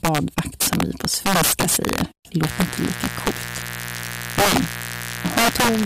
badvakt som vi på svenska säger. Det låter inte lika coolt. Men hon tog